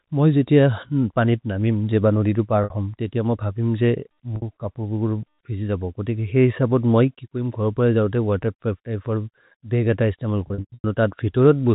मोइ जे तिअ पनित् नमिम् जे बनु रिरु पर्हम्, ते तिअ म भपिम् जे मु कपुर् गुगुरु विसि जबकोति। हेइ सबद् मै किकोइम् खोरोपरे जवते वतेर्प्रूफेर् बगत इस्तमल् कुरेम्। जनो तद् फितोरत्